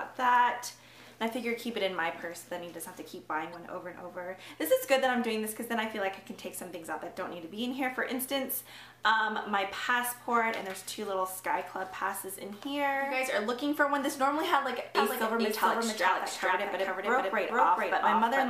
that. I figure keep it in my purse so then he doesn't have to keep buying one over and over. This is good that I'm doing this because then I feel like I can take some things out that don't need to be in here. For instance, um, my passport and there's two little Sky Club passes in here. You guys are looking for one. This normally had like a silver metallic strap that covered it but it broke right off but my mother-in-law